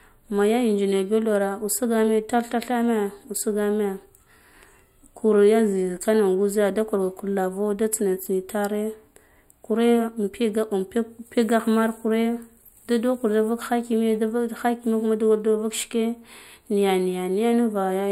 ma ya engineer bello na usugane tath tatha ma usugam. e kuya zik gikan in gwuza da kurku kur lavo da tsin taitare kure in pega. Peg pegghah mere kure da do kur da vuk hakimi ye ɗabu khakire kuma da ruk shike niya niya niya ava